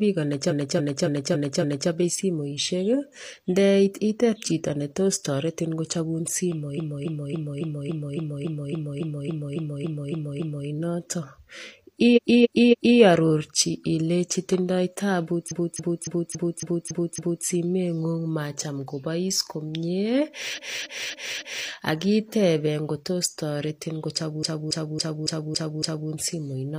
chi nechopei simet atya i arorji kaimutiet ab stimet komye atya kochopun